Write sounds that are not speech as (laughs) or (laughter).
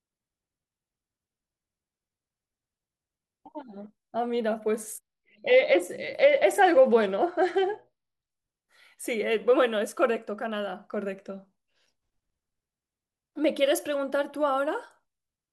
Ah, ah, mira, pues eh, es, eh, eh, es algo bueno. (laughs) Sí, eh, bueno, es correcto, Canadá, correcto. ¿Me quieres preguntar tú ahora?